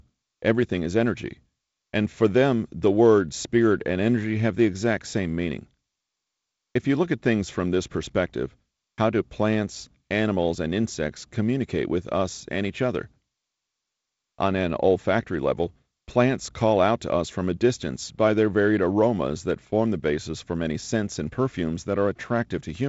everything is energy, and for them, the word spirit and energy have the exact same meaning. If you look at things from this perspective, how do plants, animals, and insects communicate with us and each other? On an olfactory level, plants call out to us from a distance by their varied aromas that form the basis for many scents and perfumes that are attractive to